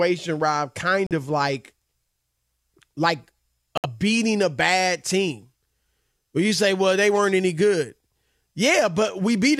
situation, Rob, kind of like like beating a bad team. Well, you say, well, they weren't any good. Yeah, but we beat